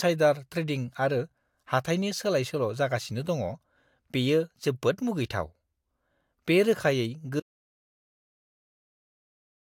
Insider trading आरो हाथाइनि सोलाय-सोल' जागासिनो दङ, बियो जोबोद मुगैथाव। बे रोखायै